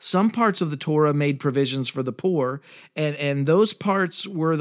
Some parts of the Torah made provisions for the poor, and, and those parts were the